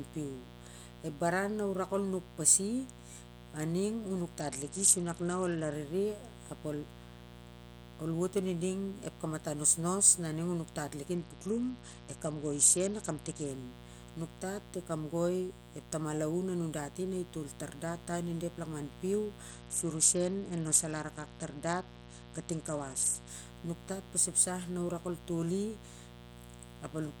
piu, ep baran na a nuk pai i a ning u naktat li ki su ne ol arere ol wot oniding kamatan nosnos na ning u nuktat liki an puklus kamgoi seu a kaptikau, nuktat e kamgoi ep tama laun a nudati na i tol tar dat on i da ep lakman piu sur i seu a kaptikau, nuktat e kamgoi ep tama laun a nudati na u rak ol toli ap ol nuk